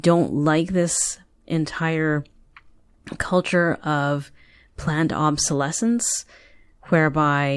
don't like this entire culture of planned obsolescence, whereby